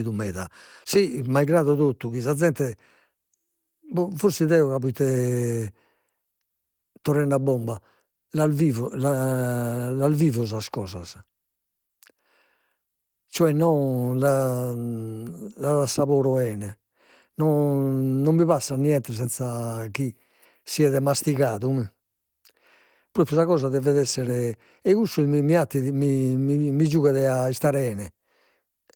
meda, si totu, chi sa zente, boh forsis deo ca proite torrende a bomba, l'as vivo las vivo sas cosas, cioè non las assaporo 'ene non non mi passat niente senza chi siet mastigadu mi, propriu sa cosa devet essere, e cussu mi mi attit mi mi jughet a 'istare 'ene